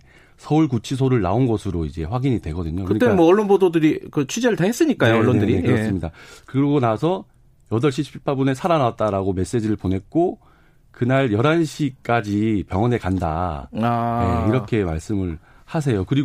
서울 구치소를 나온 것으로 이제 확인이 되거든요. 그때 그러니까 뭐 언론 보도들이 그 취재를 다 했으니까요, 네네, 네, 언론들이. 네네, 예. 그렇습니다. 예. 그러고 나서 8시 18분에 살아났다라고 메시지를 보냈고 그날 11시까지 병원에 간다. 아. 네, 이렇게 말씀을 하세요. 그리고